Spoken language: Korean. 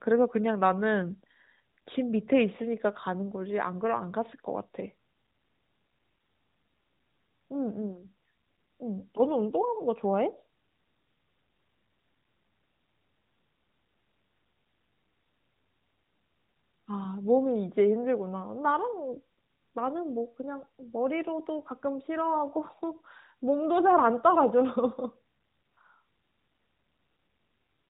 그래서 그냥 나는 집 밑에 있으니까 가는 거지. 안 그럼 안 갔을 것 같아. 응, 응. 응. 너는 운동하는 거 좋아해? 아, 몸이 이제 힘들구나. 나랑, 나는 뭐 그냥 머리로도 가끔 싫어하고, 몸도 잘 안 따라줘.